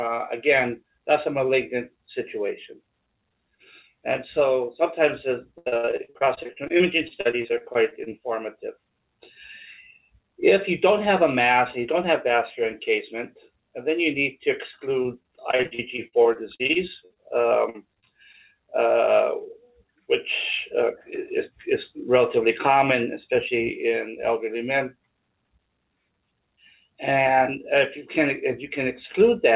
uh, again, that's a malignant situation. And so sometimes the, the cross-sectional imaging studies are quite informative. If you don't have a mass and you don't have vascular encasement, and then you need to exclude IgG4 disease, um, uh, which uh, is, is, relatively common, especially in elderly men. And if you can if you can exclude